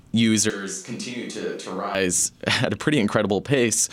users continue to, to rise at a pretty incredible pace